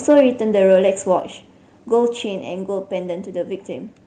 return the Rolex watch gold chain and gold pendant to the victim